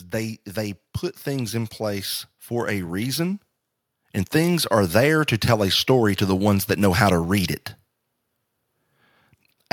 they they put things in place for a reason, and things are there to tell a story to the ones that know how to read it.